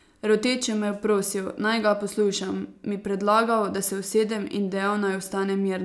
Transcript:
Roteče me je prosil, naj ga poslušam, mi predlagal, da se usedem, in dejal, naj ostanem mirna.